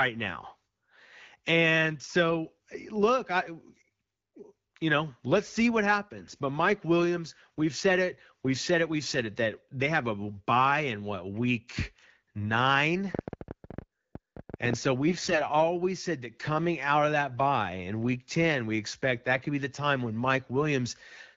right now. And so look, I you know, let's see what happens. But Mike Williams, we've said it, we've said it, we've said it that they have a bye in what week nine. And so we've said all we said that coming out of that bye in week 10, we expect that could be the time when Mike Williams